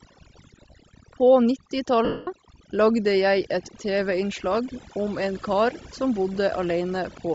På nittitallet lagde jeg et tv-innslag om en kar som bodde aleine på